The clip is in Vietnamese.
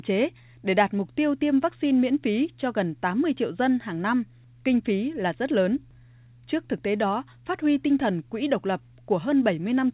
chế, để đạt mục tiêu tiêm vaccine miễn phí cho gần 80 triệu dân hàng năm, kinh phí là rất lớn. Trước thực tế đó, phát huy tinh thần quỹ độc lập của hơn 70 năm